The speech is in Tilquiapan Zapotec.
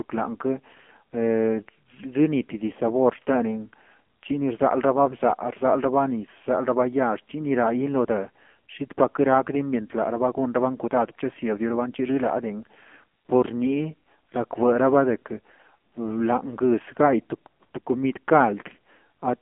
lankə renit dii sabor xstaren, chini xzalraba xzaar xzalzabanis, xzalza ba yaax, chini, yarin lode xshitbakriminzaa rabagon raban kwidad chesieyelmban chiriladen por nii eakwera badekə wlanguus gay tuk tukomid kald